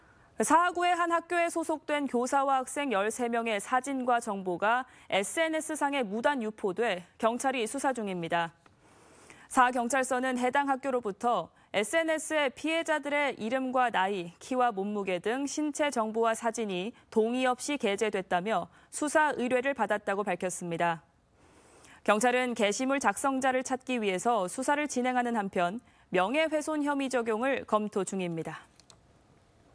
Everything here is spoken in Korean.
사하구의 한 학교에 소속된 교사와 학생 13명의 사진과 정보가 SNS상에 무단 유포돼 경찰이 수사 중입니다. 사경찰서는 해당 학교로부터 SNS에 피해자들의 이름과 나이, 키와 몸무게 등 신체 정보와 사진이 동의 없이 게재됐다며 수사 의뢰를 받았다고 밝혔습니다. 경찰은 게시물 작성자를 찾기 위해서 수사를 진행하는 한편 명예훼손 혐의 적용을 검토 중입니다.